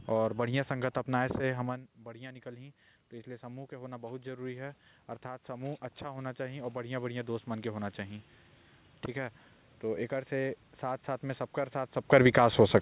सिखाई